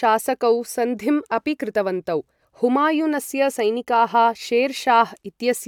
शासकौ सन्धिम् अपि कृतवन्तौ हुमायूनस्य सैनिकाः शेर् शाह् इत्यस्य